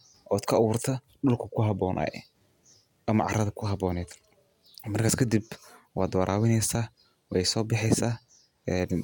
aad ku abuurayso, dhul ku habboon ama carro ku habboon aad doorato. Waxaad